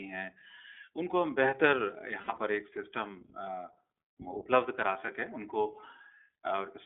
हैं उनको हम बेहतर यहाँ पर एक सिस्टम उपलब्ध करा सकें उनको स्ट्रेस